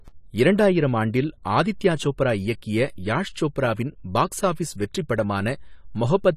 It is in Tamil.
இரண்டாயிரம் ஆண்டில், ஆதித்யா சோப்ரா இயக்கிய யாஷ் சோப்ராவின் பாக்ஸ் ஆஃபிஸ் வெற்றிப் படமான